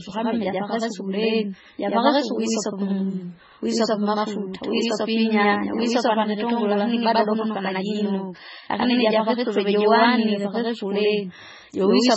ukami ijapakisuku lino, japakisuku wisope umwinyo, wisope amafuta, wisope inyanya, wisopa nikitunguru lakini bado kuno kanajinoka, lakini ijapakisuvi juwanike pakisuku lino. Juwisa